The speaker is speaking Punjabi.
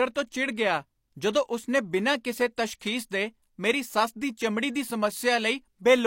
ਤੋਂ ਚਿੜ ਗਿਆ ਜਦੋਂ ਉਸ ਨੇ ਬਿਨਾਂ ਕਿਸੇ ਤਸ਼ਖੀਸ ਦੇ ਮੇਰੀ ਸੱਸ ਦੀ ਚਮੜੀ ਦੀ ਸਮੱਸਿਆ ਲਈ ਬੇਲੋੜੀ